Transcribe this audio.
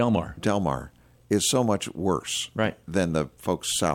Delmar Delmar is so much worse right. than the folks south